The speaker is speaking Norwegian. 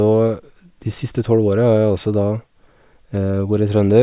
de siste tolv åra har jeg altså da vore trønder.